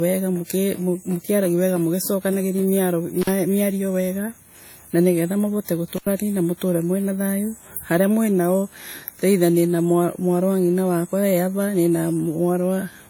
wega muki mukiaragia wega mukicokanaragia miar miario. wega. na nigetha muvote guturani na muture mwina thayo. aria mwi nao either nina mwarwangina wakwa wi ara nina mwarw